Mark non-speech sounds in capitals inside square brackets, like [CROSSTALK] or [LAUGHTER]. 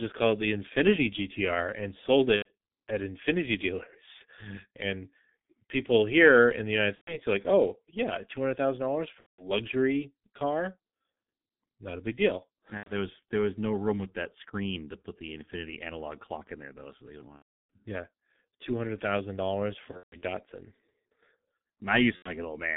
just called it the Infiniti GTR and sold it at Infiniti dealers. [LAUGHS] And people here in the United are like, oh, yeah, $200,000 for luxury car? Not a big deal. Now there was there was no room with that screen to put the Infiniti analog clock in there though, so they didn't want Yeah, two hundred thousand dollars for a Datsun. Now you sound an old